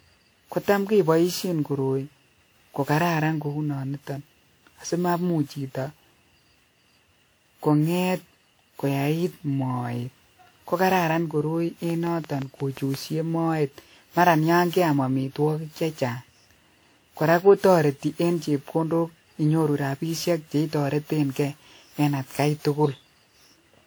kotam keboisyee koroi kogararan kouu non iton asimamuch chito kongeet koyaii moet kogararan koroi en noton kochuisiyee moeet mara yaan keaam omitwogik chechang, koraa kotoreti en chepkondook inyoru rabisyeek chetoreten gee en atkai tugul